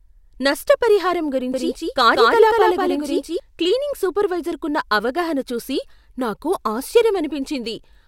నష్ట పరిహారం గురించి, కార్యకలాపాల గురించి క్లీనింగ్ సూపర్వైజర్కున్న అవగాహన చూసి నాకు ఆశ్చర్యమనిపించింది.